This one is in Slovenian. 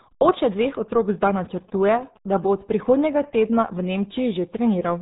Oče dveh otrok zdaj načrtuje, da bo od prihodnjega tedna v Nemčiji že treniral.